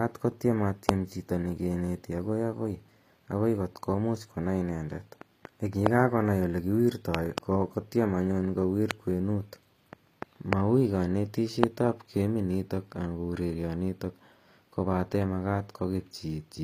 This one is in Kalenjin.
kotieatiem chito ne kineti agoi agoi agoi kot komuch konai inendet. Ye kakonai olekiwirtai kotiem anyuun kowir kwenuut. Maui kanetishet ap geminitok anan ko urerionitok kopate makat koepchi iit